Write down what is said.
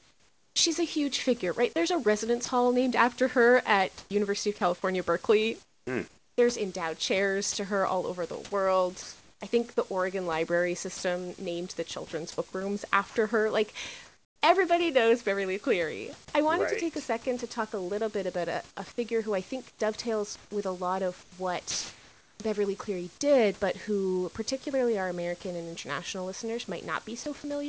she's a huge figure, right? There's a residence hall named after her at University of California, Berkeley. Hmm. There's endowed chairs to her all over the world. I think the Oregon library system named the children's book rooms after her. Like everybody knows Beverly Cleary. I wanted right. to take a second to talk a little bit about a, a figure who I think dovetails with a lot of what Beverly Cleary did, but who particularly our American and international listeners might not be so familiar